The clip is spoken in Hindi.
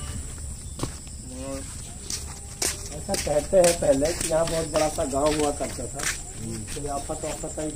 कहते हैं पहले कि यहाँ बहुत बड़ा सा गांव हुआ करता था तो यहाँ पर तो आपका कहीं